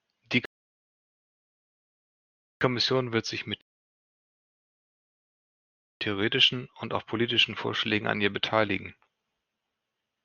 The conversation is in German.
Die Kommission wird sich mit theoretischen und auch politischen Vorschlägen an ihr beteiligen.